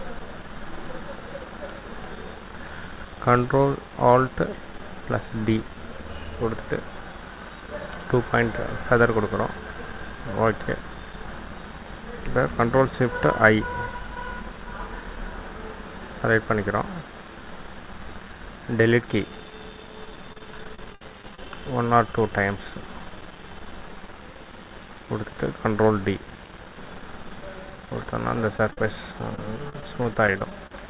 control alt plus D கொடுத்துட்டு two point feather கொடுக்குறோம் okay இப்போ கண்ட்ரோல் ஷிஃப்ட்டு ஐ செலக்ட் பண்ணிக்கிறோம் delete key one or two times கொடுத்துட்டு control D கொடுத்தோன்னா அந்த சர்ஃபேஸ் ஸ்மூத் ஆகிடும்